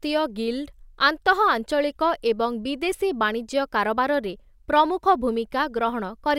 guild, ଆନ୍ତଃଆଂଚଳିକ ଏବଂ ବିଦେଶୀ ବାଣିଜ୍ୟ କାରବାରରେ ପ୍ରମୁଖ ଭୂମିକା ଗ୍ରହଣ